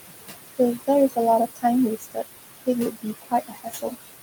if there is a lot of time wasted it would be quite a hassle